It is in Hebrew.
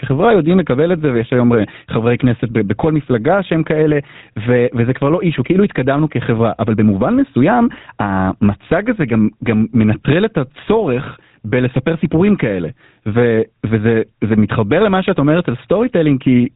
כחברה יודעים לקבל את זה, ויש היום אה, חברי כנסת בכל מפלגה שהם כאלה, ו, וזה כבר לא אישו, כאילו התקדמנו כחברה. אבל במובן מסוים, המצג הזה גם, גם מנטרל את הצורך בלספר סיפורים כאלה. ו, וזה מתחבר למה שאת אומרת על סטורי טלינג, כי,